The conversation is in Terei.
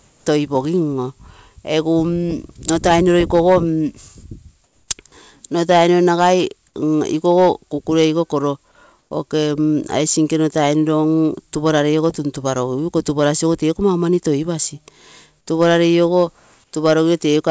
toi pogim oo egu nno nno tai nororo iko oi kukulei iko koroo okee ke nke nno taino norob tupa rarei ogo tuntupa rogigui, tupa lasi ogo teikso mau mani toipasi. Tupararei ogo teiko